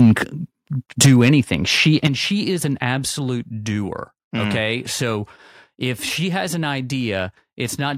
can do anything. She, and she is an absolute doer. Mm-hmm. Okay. Mm. So if she has an idea, it's not